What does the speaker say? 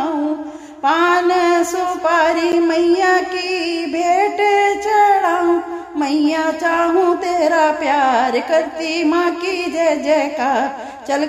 पान सुपारी मैया की भेंट चढ़ाऊं मैया चाहूँ तेरा प्यार करती माँ की जय का चल